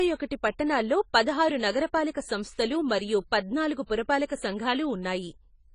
ఒకటి పట్టణాల్లో పదహారు నగరపాలక సంస్థలు మరియుపద్నాలుగు పురపాలక సంఘాలు ఉన్నాయి.